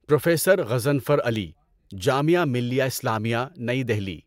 Professor Ghazanfar Ali, Jamia Millia Islamia, Nayi Delhi.